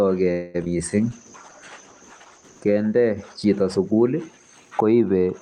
mising. Kende chito sukul koibe